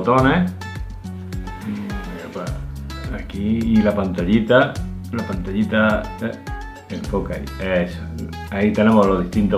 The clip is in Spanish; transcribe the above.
botones. Mm, aquí y la pantallita, la pantallita eh, enfoca ahí, Ahí tenemos los distintos